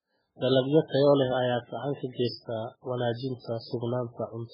Dalagyo tayo leh ayaa gacan ka geysta wanaajinta sugnaanta cuntada.